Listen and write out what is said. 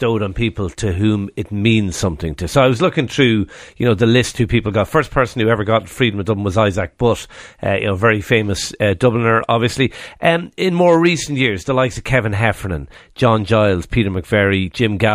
on people to whom it means something to. So I was looking through, you know, the list who people got. First person who ever got Freedom of Dublin was Isaac Butt, uh, you know, very famous uh, Dubliner, obviously. Um, in more recent years, the likes of Kevin Heffernan, John Giles, Peter McVerry, Jim